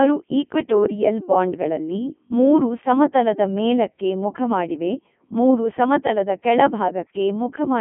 ಆರು ಈಕ್ವೆಟೋರಿಯಲ್ ಬಾಂಡ್ಗಳಲ್ಲಿ ಮೂರು ಸಮತಲದ ಮೇಲಕ್ಕೆ ಮುಖಮಾಡಿವೆ ಮೂರು ಸಮತಲದ ಕೆಳಭಾಗಕ್ಕೆ ಮುಖಮಾಡಿವೆ.